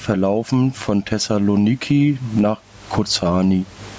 verlaufen von Thessaloniki nach Kozani.